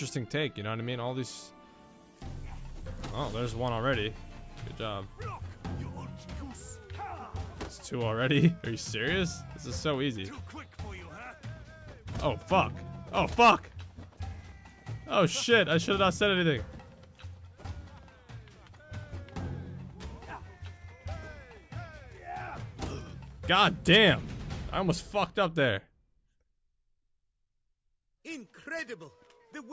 interesting take. You know what I mean? All these Oh, there's one already. Good job. It's two already? Are you serious? This is so easy. Oh, fuck. Oh, fuck. Oh, shit. I should have not said anything. God damn. I almost fucked up there. Incredible. The